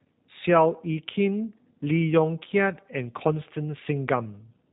Seow Yit Kin Lee Yong Kiat and Constance Singam